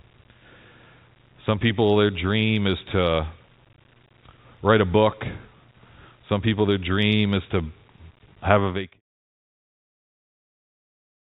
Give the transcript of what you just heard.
Some people, their dream is to write a book. Some people, their dream is to have a vacation house. This is my dream. This is the